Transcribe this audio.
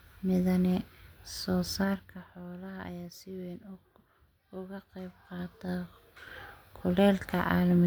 Methane-soo-saarka xoolaha ayaa si weyn uga qayb qaata kulaylka caalamiga